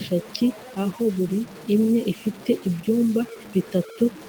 Gashaki aho buri imwe ifite ibyumba bitatu